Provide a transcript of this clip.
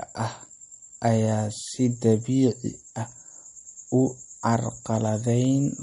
ah ayaa si dabiici ah u carqaladayn